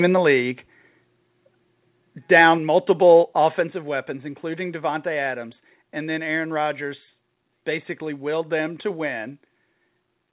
in the league, down multiple offensive weapons, including Davante Adams, and then Aaron Rodgers basically willed them to win